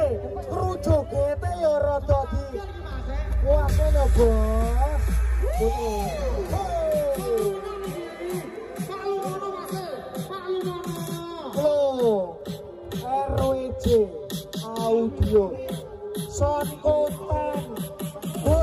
kerujuk kita ya rada di. Wah, ngono, Bos. RWJ Audio Sonkotan Pur